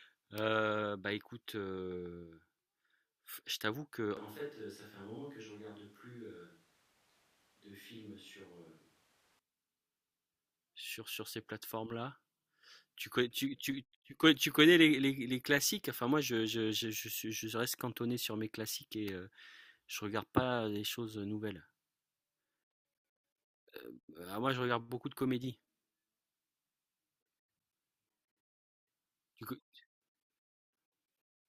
Euh, bah écoute, euh, f- je t'avoue que en fait, euh, ça fait un moment que je regarde plus euh, de films sur, euh, sur, sur ces plateformes-là. Tu connais, tu, tu, tu connais, tu connais les, les- les classiques? Enfin, moi, je, je, je, je suis- je reste cantonné sur mes classiques et euh, je regarde pas des choses nouvelles. Euh, ah, moi, je regarde beaucoup de comédies. Tu co-